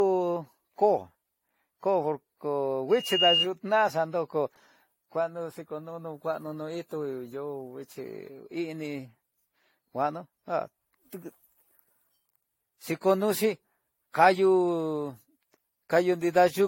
kó nguixhi dayunaxa doko, kuando xhikonunu kuando no hítu yo'ú ixhi, ini kuano já tuku xhikonuxi kayu kayu nrida